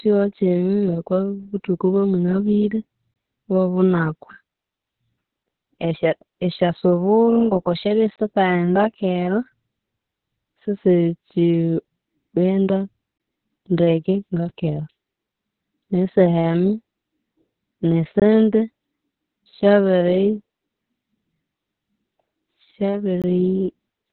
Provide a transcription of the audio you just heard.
kihugho kino okwaa buthuku obwa munabwire bw'obunakwa, esya esyasuburo ng'oko syabya sikaghenda kera, sisiki ghenda ndeke nga kera, n'esaha enu n'esente syabiri syabiri